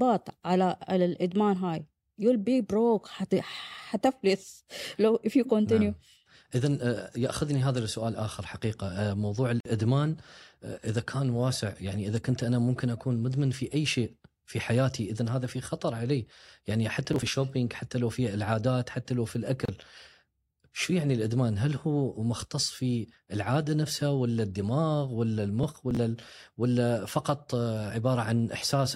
آه، على الادمان هاي you'll be broke حت... حتفلس لو if you continue نعم. اذا آه، ياخذني هذا لسؤال اخر حقيقه آه، موضوع الادمان آه، اذا كان واسع يعني اذا كنت انا ممكن اكون مدمن في اي شيء في حياتي اذا هذا في خطر علي يعني حتى لو في الشوبينج حتى لو في العادات حتى لو في الاكل شو يعني الادمان؟ هل هو مختص في العاده نفسها ولا الدماغ ولا المخ ولا ولا فقط عباره عن احساس